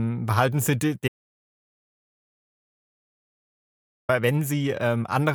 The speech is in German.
behalten Sie den aber wenn Sie ähm, andere